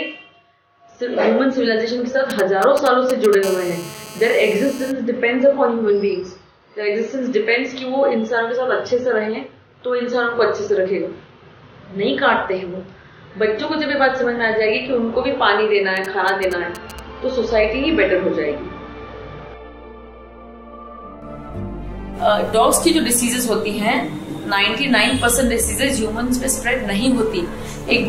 human civilisation के साथ हजारों सालों से जुड़े हुए हैं their existence depends upon human beings their existence depends कि वो इंसानों के साथ अच्छे से रहें तो इंसानों को अच्छे से रखेगा नहीं काटते हैं वो बच्चों को जब ये बात समझ में आ जाएगी कि उनको भी पानी देना है खाना देना है तो सोसाइटी ही बेटर हो जाएगी डॉग्स uh, की जो डिसीजेज होती हैं 99 परसेंट डिसीजेज ह्यूमन पे स्प्रेड नहीं होती एक